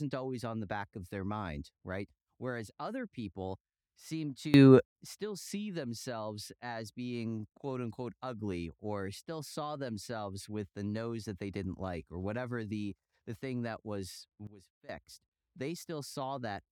always on the back of their mind, right? Whereas other people seem to still see themselves as being quote unquote ugly or still saw themselves with the nose that they didn't like or whatever the the thing that was was fixed they still saw that